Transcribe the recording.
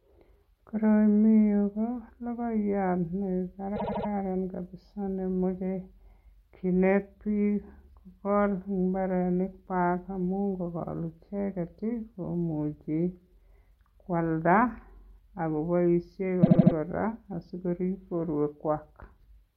Koroi mi yu ko logoyan ne kararan kabisa nemoche kinet biik kogol en mbarenikwag amun ngokogol icheget komuchi koalda ago boisien kora asikorib borwekwag.